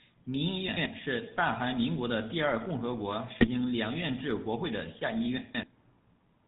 民议院是大韩民国的第二共和国实行两院制国会的下议院。